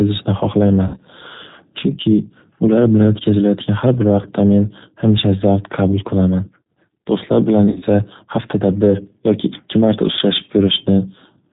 o’tkazishni xohlayman. Chunki ular bilan o’tkazilayotgan har bir vaqtda hamisha zavq qabul qilaman. Do’stlar bilan esa haftada bir yoki ikki marta uchrashib ko’rishni